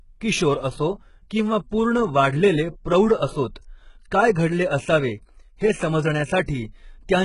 किशोर असो किंवा पूर्ण वाढलेले प्रौढ असोत, काय घडले असावे हे समजण्यासाठी